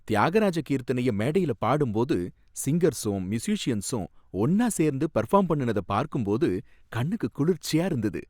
தியாகராஜ கீர்த்தனைய மேடையில பாடும்போது சிங்கர்ஸும் மியூஸிசியன்ஸும் ஒன்னா சேர்ந்து பெர்ஃபார்ம் பண்ணுனத பார்க்கும் போது கண்ணுக்கு குளிர்ச்சியா இருந்தது